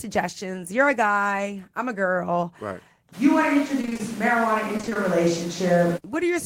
suggestions? You're a guy. I'm a girl. Right. You want to introduce marijuana into your relationship. What are your